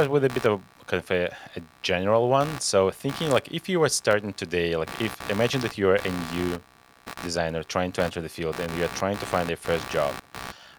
with a bit of kind of a, a general one. So thinking like if you were starting today, like if imagine that you are a new designer trying to enter the field and you are trying to find your first job